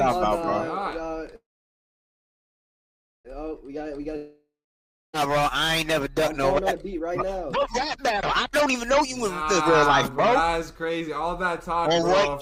talking about, bro. Oh, We got. We gotta Nah, bro, I ain't never ducked no rap. beat right now. No rap battle. I don't even know you in nah, real life, bro. That's crazy. All that talk, bro. What?